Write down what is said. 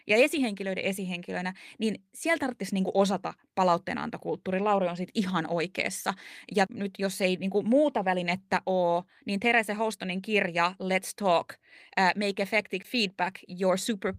ja esihenkilöiden esihenkilöinä, niin siellä tarvitsisi niinku osata palautteen kulttuuri Lauri on sitten ihan oikeassa. Ja nyt jos ei niin kuin muuta välinettä ole, niin Terese Houstonin kirja Let's Talk, uh, Make Effective Feedback, Your Superpower,